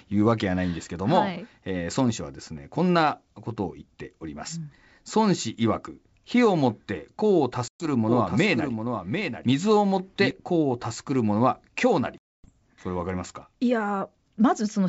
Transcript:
言うわけはないんですけども、はい、えー、孫子はですねこんなことを言っております。うん、孫子曰く火をもって孔を助る者は明なり水をもって孔を助くる者は強なりそれわかりますかいやまずその